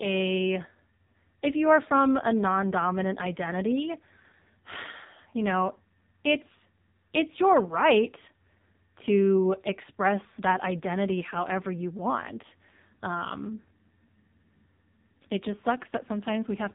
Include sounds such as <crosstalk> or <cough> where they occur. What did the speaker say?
a if you are from a non-dominant identity, <sighs> you know, it's it's your right to express that identity however you want. Um, it just sucks that sometimes we have